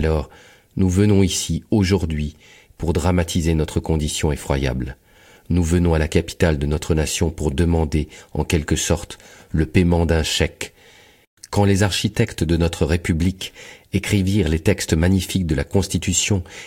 Alors, nous venons ici, aujourd'hui, pour dramatiser notre condition effroyable, nous venons à la capitale de notre nation pour demander, en quelque sorte, le paiement d'un chèque. Quand les architectes de notre République écrivirent les textes magnifiques de la Constitution